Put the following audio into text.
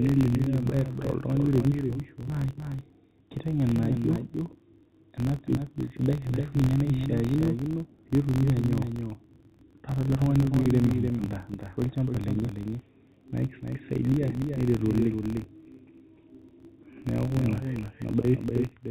tenilimu oltung'ani liremisho naa kitengen ajo ena peku esidai ashu naishakiino nitumia nyoo? Taata ele tung'ani pee irem emukunta oo lchmba lenye naa kisaidia neret oleng' neeku ina bae esidai.